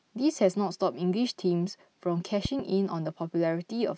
this has not stopped English teams from cashing in on the popularity of